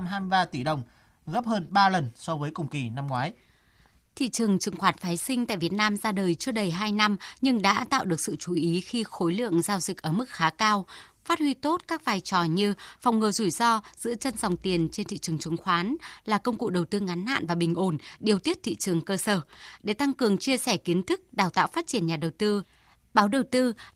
tỷ đồng, gấp hơn 3 lần so với cùng kỳ năm ngoái. Thị trường chứng khoán phái sinh tại Việt Nam ra đời chưa đầy 2 năm nhưng đã tạo được sự chú ý khi khối lượng giao dịch ở mức khá cao, phát huy tốt các vai trò như phòng ngừa rủi ro, giữ chân dòng tiền trên thị trường chứng khoán là công cụ đầu tư ngắn hạn và bình ổn, điều tiết thị trường cơ sở. Để tăng cường chia sẻ kiến thức, đào tạo phát triển nhà đầu tư, Báo Đầu tư